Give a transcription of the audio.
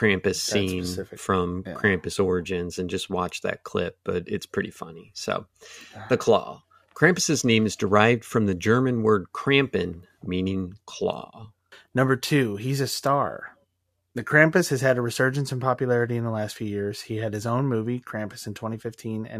Krampus scene from yeah. Krampus Origins and just watch that clip. But it's pretty funny. So, the claw. Krampus's name is derived from the German word Krampen, meaning claw. Number two, he's a star. The Krampus has had a resurgence in popularity in the last few years. He had his own movie, Krampus, in 2015, and